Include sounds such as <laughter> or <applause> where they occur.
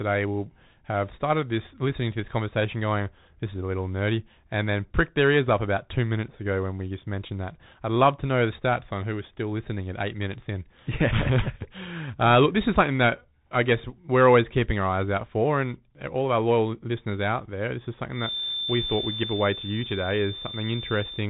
today will have started this listening to this conversation going, this is a little nerdy, and then pricked their ears up about two minutes ago when we just mentioned that. I'd love to know the stats on who was still listening at eight minutes in. <laughs> Yeah. <laughs> uh, look, this is something that I guess we're always keeping our eyes out for, and all of our loyal listeners out there, this is something that we thought we'd give away to you today is something interesting